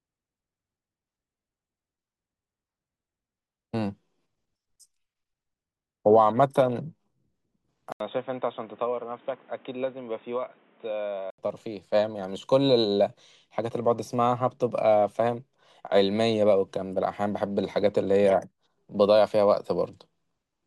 امم هو عامه انا شايف انت عشان تطور نفسك اكيد لازم يبقى في وقت آه، ترفيه فاهم يعني مش كل ال- الحاجات اللي بقعد اسمعها بتبقى فاهم علمية بقى والكلام ده لا، احيانا بحب الحاجات اللي هي بضيع فيها وقت برضه